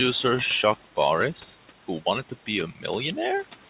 producer Chuck Barris, Who Wants To Be a Millionaire?